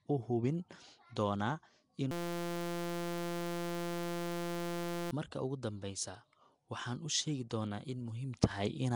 hubin doonaa inuu Marka ugu dambeysa, waxaan u sheegi doonaa in muhiim tahay